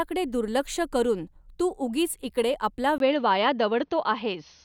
दुर्लक्ष करून तू उगीच इकडे आपला वेळ वाया दवडतो आहेस.